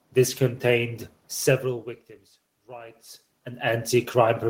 This contained several victims' rights and anti-crime